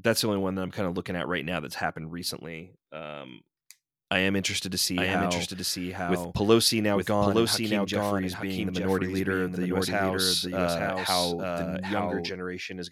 that's the only one that I'm kind of looking at right now that's happened recently. Um, I am interested to see how, with Pelosi now gone and Hakeem Jeffries being the minority leader of the U.S. House, uh, how the younger generation is